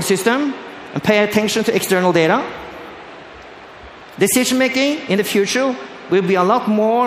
system and pay attention to external data. Decision making in the future will be a lot more